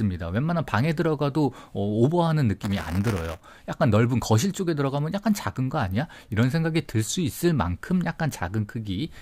않습니다. 웬만한 방에 들어가도 어, 오버하는 느낌이 안 들어요. 약간 넓은 거실 쪽에 들어가면 약간 작은 거 아니야? 이런 생각이 들 수 있을 만큼 약간 작은 크기,